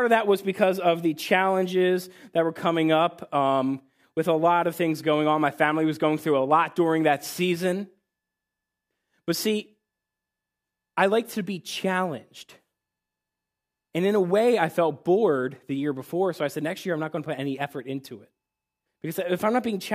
of that was because of the challenges that were coming up um, with a lot of things going on. My family was going through a lot during that season. But see, I like to be challenged. And in a way, I felt bored the year before, so I said, next year I'm not going to put any effort into it. Because if I'm not being